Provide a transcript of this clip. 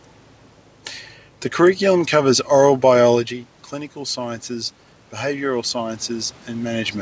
The curriculum covers oral biology, clinical sciences, behavioral sciences and management.